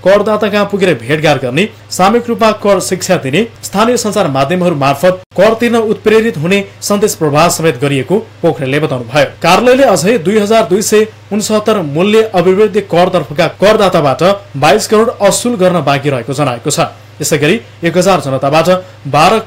करदाता कहाँ पुगेर भेटघाट गर्ने सामूहिक रूपमा कर शिक्षा दिने स्थानीय सञ्चार माध्यमहरू मार्फत कर तिर्न उत्प्रेरित हुने सन्देश प्रवाह समेत गरिएको पोखरेलले बताउनुभयो कार्यालयले अझै दुई हजार दुई सय उन्सत्तर मूल्य अभिवृद्धि करतर्फका करदाताबाट बाइस करोड असुल गर्न बाँकी रहेको जनाएको छ यसै गरी एक हजार जनताबाट बाह्र